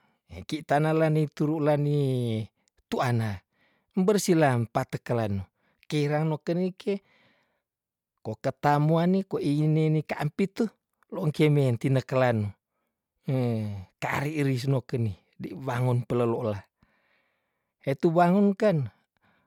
eki tana la ni tulu lani tu ana bersilam pate kelen kei rano ke nike, ko keta muani kwa ini ne ne ka ampi tu lo ong ke men ti ne kelan he kari risno keni dei wangon peleloula, hetuwang ken